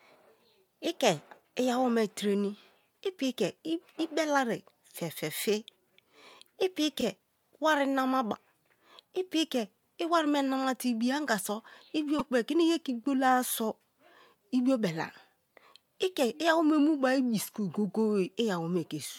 i ke iyawo traini i piki i ke i belare fefe fi i piki ke wari nama ba i piki ke i wari me nama te ibiya anga so i biokpo kini ye ke igholara so i biobelai i ke iyawome mu bai ibi school goye-goye i awome ke